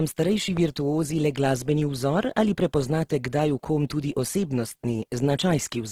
starejši virtuozi le glasbeni vzor ali prepoznate kdaj v kom tudi osebnostni, značajski